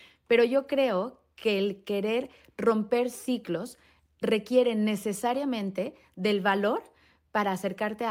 pero yo creo que el querer romper ciclos requiere necesariamente del valor para acercarte a